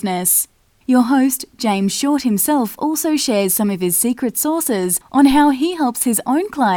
business. Your host, James Short himself, also shares some of his secret sources on how he helps his own